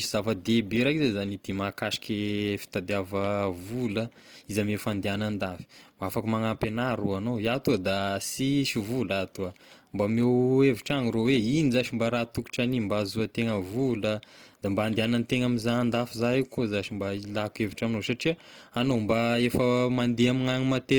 zava-dehibe raiky zay zagny dia mahakasiky fitadiava vola, izy ame fandehana andafy, afaka manampy anahy rô agnao? Iahy tonga da sisy vola ato ah, mba omeo hevitra agny rô hoe igno zashy mba raha tokotry hany mba ahazoa tegna vola, da mba handehana tegna ame za andafy za koa zashy mba hilako hevitra amignao, satria agnao mba efa mandeha amign'ny agny matetika